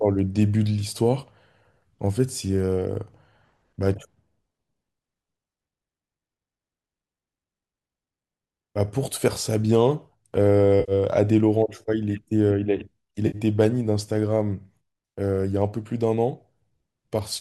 voir le début de l'histoire. En fait, c'est... euh, bah, tu- bah, pour te faire ça bien, euh, Adé Laurent, tu vois, il était, euh, il a, il été banni d'Instagram euh, il y a un peu plus d'un an parce